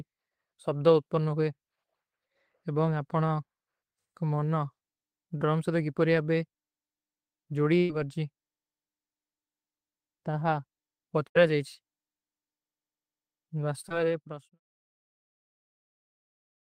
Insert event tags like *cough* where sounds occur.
ସବ୍ଦା ଉତ୍ପନ ନୋଗେ, ଏବାଁ ଆପନା କମାନା ଡ୍ରମ ସେ ତକୀ ପରୀ ଆଭେ ଜୋଡୀ ହୈ ପରଚୀ, *hesitation* ତହାଁ ପଚଲା ଜାଏଚ୍ଛୂ। ଵାସ୍ତଵାଲେ ପ୍ରସ୍ଣାଟୀ ଭଲା ଆଠେ।